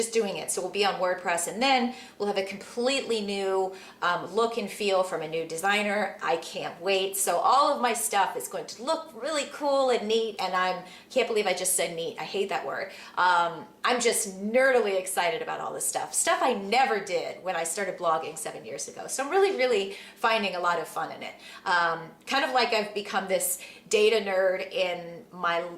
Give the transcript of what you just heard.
just doing it. So we'll be on WordPress and then we'll have a completely new um, look and feel from a new designer. I can't wait. So all of my stuff is going to look really cool and neat and and I'm can't believe I just said neat. I hate that word. Um, I'm just nerdily excited about all this stuff. Stuff I never did when I started blogging seven years ago. So I'm really, really finding a lot of fun in it. Um, kind of like I've become this data nerd in my